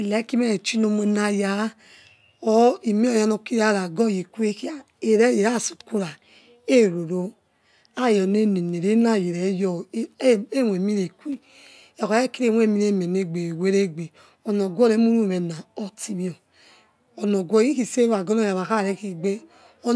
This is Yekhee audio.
like merechino ronryane or oureyenda norking nonagi oya ekwe sasokong broro ay onenene re enaja ere y or emoimiveghe okha raking emoimire mienegbe eмoimr ona oguere emiring rootimeo onogho iknisay wanagoraya